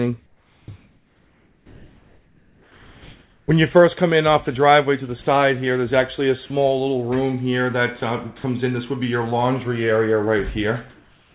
When you first come in off the driveway to the side here, there's actually a small little room here that uh, comes in. This would be your laundry area right here.